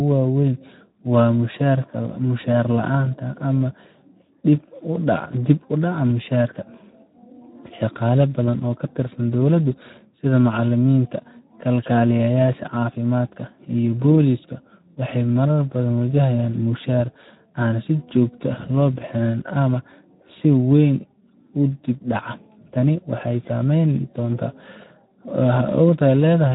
waaweyn waa mushahar la’aan ama dib u dhaca mushaharka. Shaqaale badan oo ka tirsan dowladdu, sida macallimiinta, kalkaaliyeyaasha caafimaadka, iyo booliiska, waxay marar badan wajahayaan mushahar aan si joogto ah loo bixin ama si weyn u dib u dhacda. Tani waxay saameyn toos ah ku leedahay